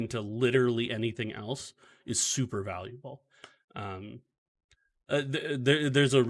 into literally anything else is super valuable. Um, uh, th- th- there's a